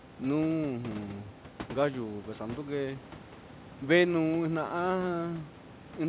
nujun, gallo vee xandungue vee nunná na'a